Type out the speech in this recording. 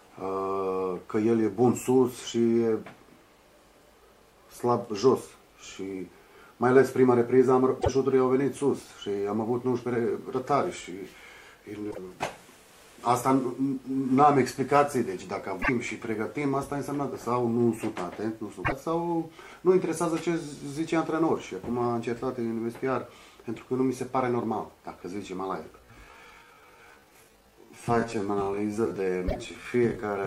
uh, că el e bun sus și e slab jos. Și mai ales prima repriză, am, șuturi au venit sus și am avut 19 rătari și în, Asta nu am explicații, deci dacă vorbim și pregătim, asta înseamnă că sau nu sunt atent, nu sunt sau nu interesează ce zice antrenor. Și acum am încercat în vestiar, pentru că nu mi se pare normal, dacă zicem ala Facem analiză de meci, fiecare